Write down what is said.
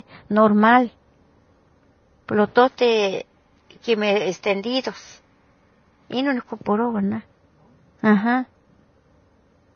normal, platohte quemeh extendidos, ino nocuparoua neh aha.